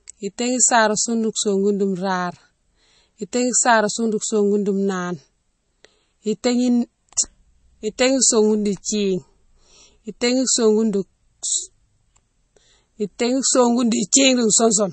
itaghi saré soune di sogoune di rare, itaghi saré soune di sgoune di nane, itaghi, itaghi sogoune di thine, itaghi sogoune di, itaghi sogoune di thine di sousoune,